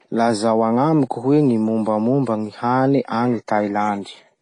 Lazao agnamiko hoe gny mombamomba gny hany agny Tailandy?